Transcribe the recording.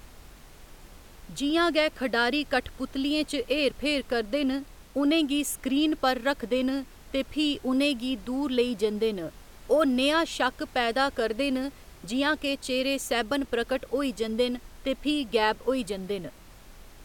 जि'यां गै खढारी कठपुतलियें च हेर फेर करदे न, उ'नें गी स्क्रीन पर रखदे न ते फ्ही उ'नें गी दूर लेई जंदे न, ओह्‌‌ नेहा शक्क पैदा करदे न जि'यां के चेह्‌रे सैह्‌‌‌बन प्रकट होई जंदे न ते फ्ही गैब होई जंदे न।